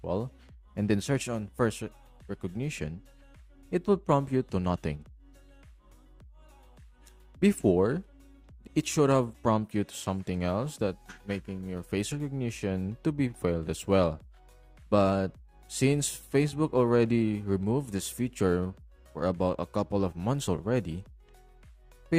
usual, and then search on face recognition, it will prompt you to nothing. Before, it should have prompted you to something else that making your face recognition to be failed as well. But since Facebook already removed this feature for about a couple of months already,